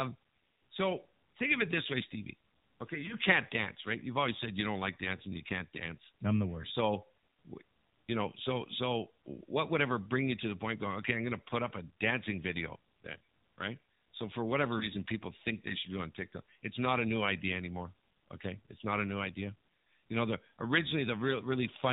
so think of it this way, Stevie. Okay, you can't dance, right? You've always said you don't like dancing, you can't dance. I'm the worst. So you know, so so what would ever bring you to the point going, okay, I'm going to put up a dancing video then, right? So for whatever reason, people think they should do on TikTok. It's not a new idea anymore. Okay, it's not a new idea. You know, the originally the real really funny